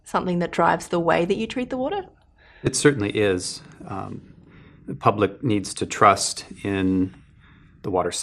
something that drives the way that you treat the water it certainly is um, the public needs to trust in the water